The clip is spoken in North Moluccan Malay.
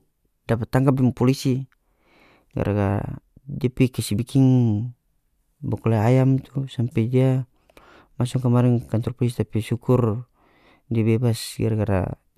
dapa tangkap deng polisi gara-gara dia pigi kase bikin bakulae ayam tu sampe dia maso kamari kantor polisi tapi sukur dia bebas gara-gara